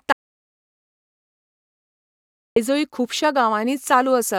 आयजूय खूबशां गांवांनी चालू आसा.